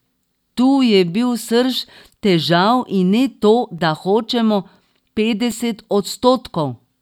Tu je bil srž težav in ne to, da hočemo petdeset odstotkov.